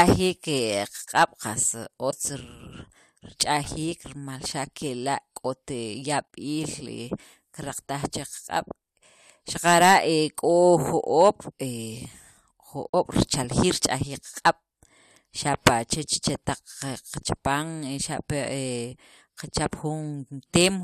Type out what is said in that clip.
rich'ajiik he qaq'ab', qas otz r rich'ajiik rimal xa' kela' k'ot ya'biil he kiraq taj che qaq'ab', xaqara' he k'o jo'oob' he jo'oob' richaljiil rich'ajiik qaq'ab', xapa' chech chetaq qe qachapan xape he jun teem,